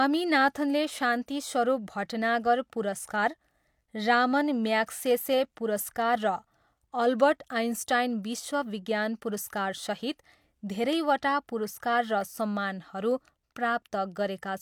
स्वामीनाथनले शान्ति स्वरूप भटनागर पुरस्कार, Ramon Magsaysay पुरस्कार र अल्बर्ट आइन्स्टाइन विश्व विज्ञान पुरस्कारसहित धेरैवटा पुरस्कार र सम्मानहरू प्राप्त गरेका